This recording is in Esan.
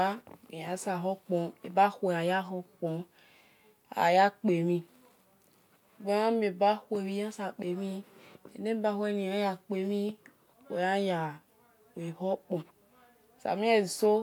uwiyan sobohokpor, ole aya kpemhin uwemhanmie bakhue uwo yansabo kpemhin eni ebakhue ni ole uwe khianya kpemhin uwe yan-yahokfon, emien